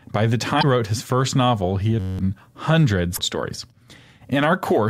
By the time wrote his first novel, he had written hundreds stories. In our course,